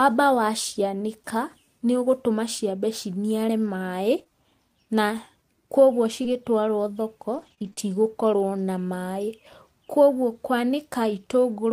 waamba wa cianĩka nĩ ũgũtũma ciambe ciniare maĩ, na kwoguo cigĩtwarwo thoko, itigũkorwo na maĩ, kwoguo kwanĩka itũngũrũ